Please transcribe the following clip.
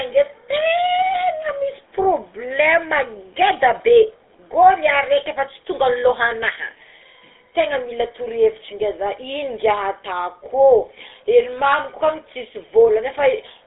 io ngia tegna misy problema ngeda be gôny araiky efa tsy tongan'ny lohana tegna mila torohevitra ngia zaha igno ngia ataoko o ery mamako any tsisy vola nefa